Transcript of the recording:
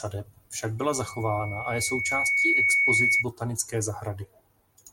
výsadeb však byla zachována a je součástí expozic botanické zahrady.